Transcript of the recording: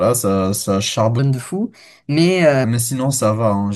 ça, ça charbonne de fou. Mais, euh, mais sinon, ça va. hein.